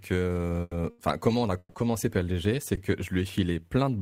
que. Enfin, comment on a commencé PLDG C'est que je lui ai filé plein de